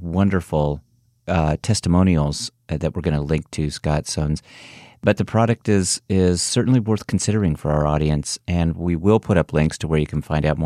wonderful uh, testimonials uh, that we're going to link to Scott Sones, But the product is is certainly worth considering for our audience, and we will put up links to where you can find out more